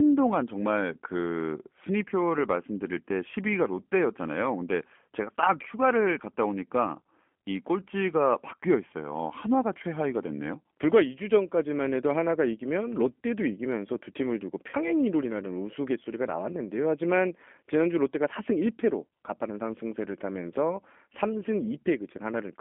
한동안 정말 그 순위표를 말씀드릴 때 10위가 롯데였잖아요. 근데 제가 딱 휴가를 갔다 오니까 이 꼴찌가 바뀌어 있어요. 한화가 최하위가 됐네요. 불과 2주 전까지만 해도 하나가 이기면 롯데도 이기면서 두 팀을 두고 평행이론이라는 우스갯소리가 나왔는데요. 하지만 지난주 롯데가 4승 1패로 가파른 상승세를 타면서 3승 2패 그친 하나를